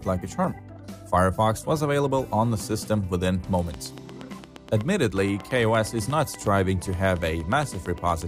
like a charm. Firefox was available on the system within moments. Admittedly, KaOS is not striving to have a massive repository